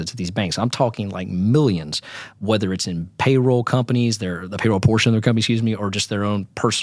at these banks. I'm talking like millions, whether it's in payroll companies, their the payroll portion of their company, excuse me, or just their own personal,